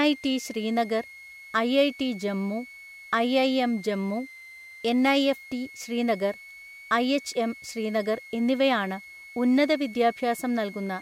NIT Srinagar, IIT Jammu, IIM Jammu, NIFT Srinagar, IHM Srinagar എന്നിവയാണ് ഉന്നത വിദ്യാഭ്യാസം നൽകുന്ന